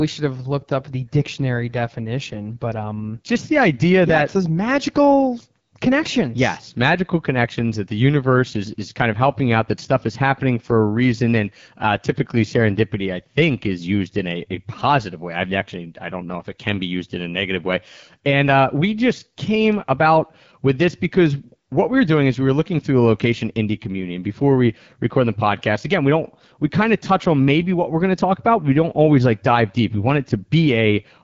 We should have looked up the dictionary definition, but um, Just the idea yeah, it's that those magical connections. yes, magical connections that the universe is is kind of helping out. That stuff is happening for a reason, and uh, typically serendipity, I think, is used in a, a positive way. I've actually I don't know if it can be used in a negative way, and uh, we just came about with this because what we were doing is we were looking through the location indie community. And before we record the podcast, again, we don't, we kind of touch on maybe what we're going to talk about. We don't always like dive deep. We want it to be a,